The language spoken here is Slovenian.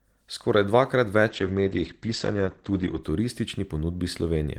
Skoraj dvakrat več je v medijih pisanja tudi o turistični ponudbi Slovenije.